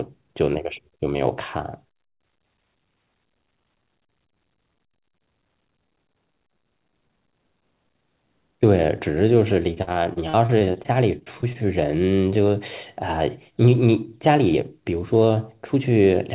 就那个什么就没有看。对，只是就是离家，你要是家里出去人就，啊、你你家里比如说出去两